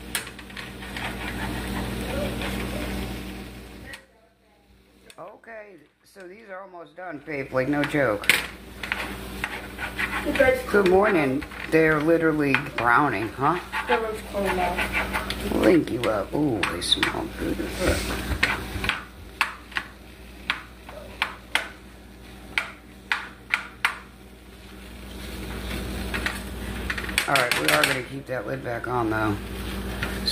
Okay, so these are almost done, faithfully. like no joke. Good morning. They're literally browning, huh? Link you up. Ooh, they smell good. keep that lid back on though.